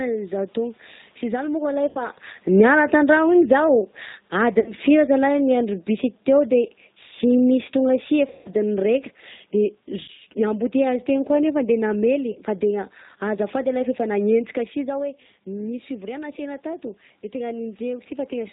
nao zah tôgno sy zany monko lahy fa niala tan-dragno igny zaho adin'ny firy zalahy niandry bus teo de sy misy tonga sy efa adin'ny raika, de embouteillage teny ko nefa de namely, fa tena azafady ah lahy fa efa nanenjika sy zah hoe misy fivoriagna ansena tato de tegna nenjeako si fa tena